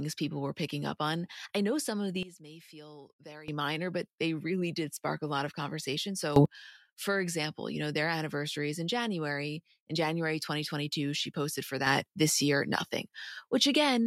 people were picking up on. I know some of these may feel very minor, but they really did spark a lot of conversation. So for example, you know, their anniversary is in January. In January 2022, she posted for that this year, nothing, which again,